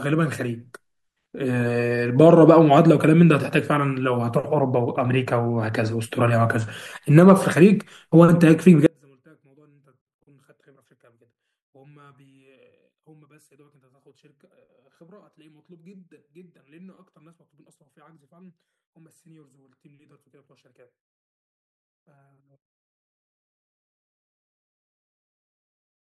غالبا الخليج آه، بره بقى معادله وكلام من ده هتحتاج فعلا لو هتروح اوروبا وامريكا وهكذا واستراليا وهكذا انما في الخليج هو انت يكفيك بجد زي ما قلت لك موضوع ان انت تكون خدت خبره في شركه قبل كده وهم بي هم بس يا دوبك انت تاخد شركه آه، خبره هتلاقيه مطلوب جدا جدا لان اكتر ناس مطلوبين اصلا في عجز فعلا هم السينيورز والتيم ليدرز وكده بتوع الشركات آه،